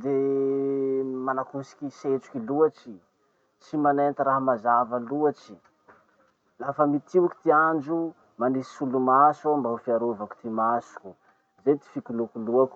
de manakosiky setroky loatsy, tsy manenty raha mazava loatsy. Lafa mitioky ty andro, manisy solomaso mba fiarovako ty masoko. Zay ty fikolokoloako